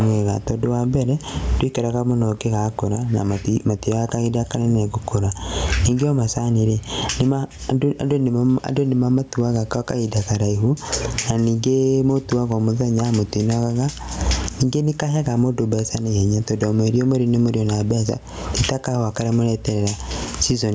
mwega tondũ wa mbere ndũikaraga mũno ũngĩgakũra na matioyaga kahinda kanene gũkũra, ningĩ o macani rĩ andũ nĩmamatuaga gwa kahinda karaihu na ningĩ mũtuaga o mũthenya mũtinogaga, ningĩ nĩkaheaga mũndũ mbeca na ihenya tondũ o mweri mweri nĩmũrĩona mbeca ti ta kahũa karĩa mũreterera season